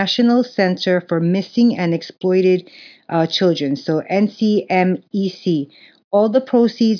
National Center for Missing and Exploited uh, Children, so NCMEC. All the proceeds